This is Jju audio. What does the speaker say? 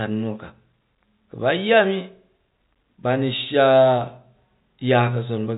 nu ka. Ku ba yya a̱mi ba nu shya ya ka̱son